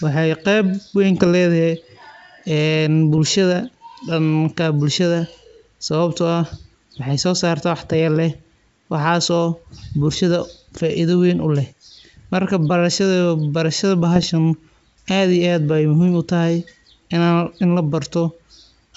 waxee qeyb weyn kaleedahay een bulshada dhanka bulshada sababto eh waxee soo saarta wax tayo leh waxaaso bulshada faaido weyn uleh marka barashada bahashan aad iyo aad bey muhiim utahay in labarto